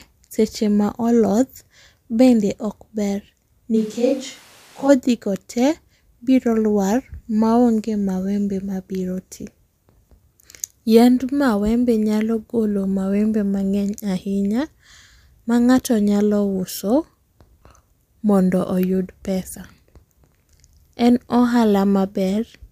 seche ma oloth bende ok ber nikech kodhigo te biro lwar ma onge mawembe mabiro ti. Yiend mawembe nyalo golo mawembe mang'eny ahinya ma ng'ato nyalo uso mondo oyud pesa. En ohala maber